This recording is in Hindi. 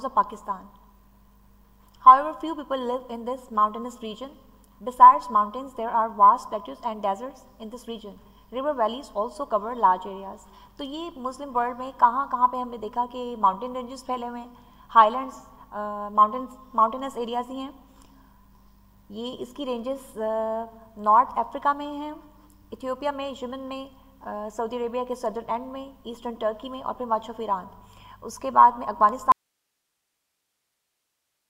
of Pakistan. However, few people live in this mountainous region. Besides mountains, there are vast plateaus and deserts in this region. River valleys also cover large areas. So, in Muslim world में कहाँ कहाँ पे हमने mountain ranges, mountain mountain mountainous areas ही हैं ये इसकी रेंजेस नॉर्थ अफ्रीका में हैं इथियोपिया में यमन में सऊदी अरेबिया के सदर एंड में ईस्टर्न टर्की में और फिर मच ऑफ ईरान उसके बाद में अफगानिस्तान